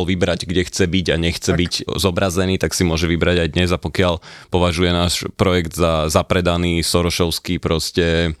vybrať, kde chce byť a nechce tak. byť zobrazený, tak si môže vybrať aj dnes a pokiaľ považuje náš projekt za zapredaný, sorošovský, proste